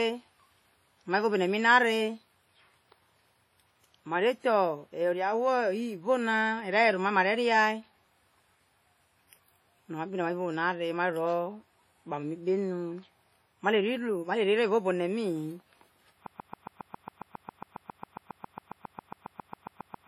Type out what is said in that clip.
ma jo obo ne mi na re ma re tho ore oro ahwo iyibo na re ore were oma mare ria owere kpobi no are jo obone na re ma aro kpa wo kpe nu ma leri ru ma leri re evo obone mi ni